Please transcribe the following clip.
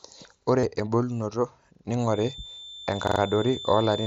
ore embulunoto neing'orri enkadorri olarin